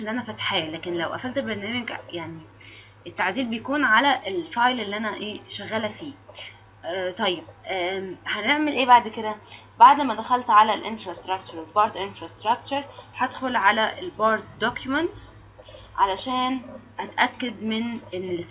اللي انا فاتحاه لكن لو قفلت البرنامج يعني التعديل بيكون على الفايل اللي انا ايه شغاله فيه آه طيب آه هنعمل ايه بعد كده بعد ما دخلت على الانفراستراكشر والبارت انفراستراكشر هدخل على البارت دوكيومنت علشان اتاكد من ان